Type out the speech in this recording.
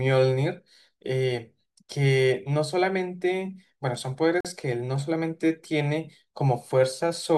Mjolnir, eh, que no solamente, bueno, son poderes que él no solamente tiene como fuerza